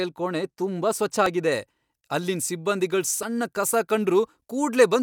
ಕೋಣೆ ತುಂಬಾ ಸ್ವಚ್ಛ ಆಗಿದೆ, ಅಲ್ಲಿನ್ ಸಿಬ್ಬಂದಿಗಳ್ ಸಣ್ ಕಸ ಕಂಡ್ರು ಕೂಡ್ಲೇ ಬಂದ್